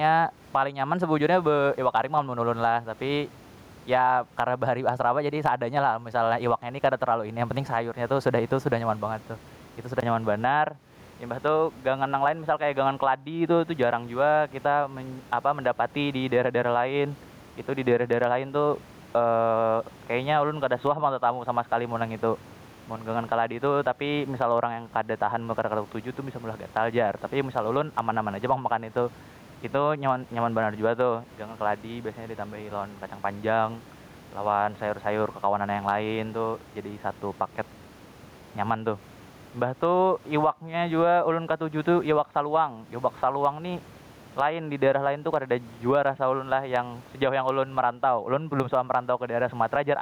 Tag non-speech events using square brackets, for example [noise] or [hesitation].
paling nyaman sebujurnya be iwak karing pang mun ulun lah tapi ya karna bahari asrama jadi seadanyalah misal iwaknya ni kada terlalu ini yang penting sayur nya tu sudah itu sudah nyaman bangat tuh itu sudah nyaman banar imbah tu gangan yang lain misal gangan keladi tu itu jarang jua kita me- mendapati didaerah- daerah lain itu didaerah- daerah lain tu [hesitation] kayanya ulun kada suah pang tetamu sama sekali amun nang itu mun gangan keladi tu tapi misal urang yang kada tahan atau kada ketuju tu bisa meulah gatal jar tapi misal ulun aman- aman aja pang makan itu- itu nyaman- nyaman banar jua tuh yang keladi biasanya ditambahi lawan kacang panjang lawan sayur- sayur kekawanan yang lain tu jadi satu satu paket, nyaman tuh. Mbah tu iwaknya jua ulun katuju tu iwak saluang- iwak saluang ni lain didaerah lain tu karida jua rasa ulun lah yang sejauh yang ulun merantau, ulun balum suah merantau ke daerah sumatera jar